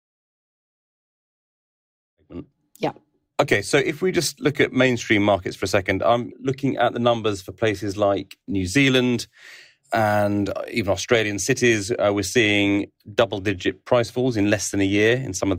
markets is the kind of the prime market segment. Yeah. Okay, so if we just look at mainstream markets for a second, I'm looking at the numbers for places like New Zealand and even Australian cities. Uh, we're seeing double digit price falls in less than a year in some of